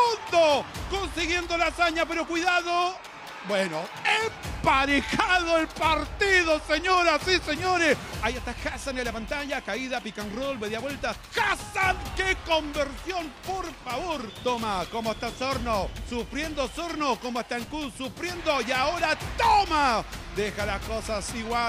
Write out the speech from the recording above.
segundos, consiguiendo la hazaña, pero cuidado, bueno, emparejado el partido, señoras y señores. Ahí está Hassan en la pantalla, caída, pick roll, media vuelta. ¡Hassan, qué conversión, por favor! Toma, ¿cómo está Sorno? Sufriendo Sorno, como está sufriendo. Y ahora, ¡toma! deja las cosas iguales